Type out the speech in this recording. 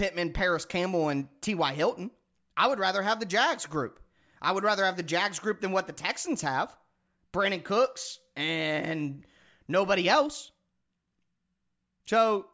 Pittman, Parris Campbell, and T.Y. Hilton. I would rather have the Jags group. I would rather have the Jags group than what the Texans have. Brandin Cooks and nobody else. So